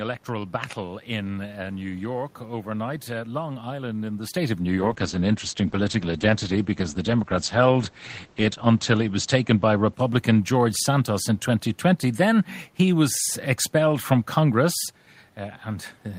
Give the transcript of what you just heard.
electoral battle in uh, New York overnight. Uh, Long Island in the state of New York has an interesting political identity because the Democrats held it until it was taken by Republican George Santos in 2020. Then he was expelled from Congress, uh, and it